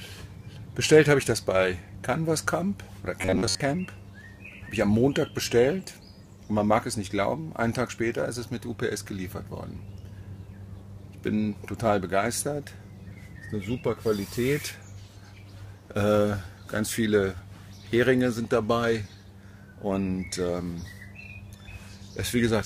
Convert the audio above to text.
Bestellt habe ich das bei Canvas Camp oder Canvas Camp. Habe ich am Montag bestellt. Und man mag es nicht glauben, einen Tag später ist es mit UPS geliefert worden. Ich bin total begeistert. Ist eine super Qualität. Äh, ganz viele Heringe sind dabei, und ähm, es, wie gesagt,